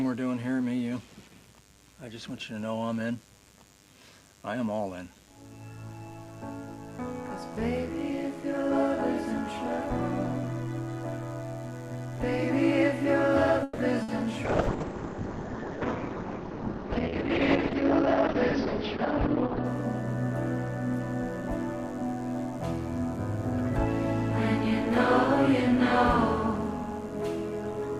we're doing here, me, you, I just want you to know I'm in. I am all in. Cause baby, if you're